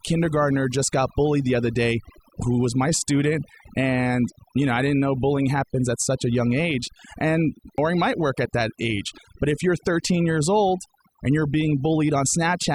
kindergartner just got bullied the other day who was my student and you know, I didn't know bullying happens at such a young age and ignoring might work at that age. But if you're 13 years old and you're being bullied on Snapchat